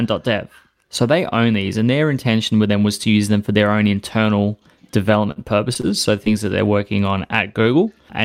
and .dev. So they own these, and their intention with them was to use them for their own internal development purposes. So things that they're working on at Google, and